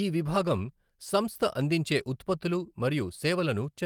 ఈ విభాగం సంస్థ అందించే ఉత్పత్తులు మరియు సేవలను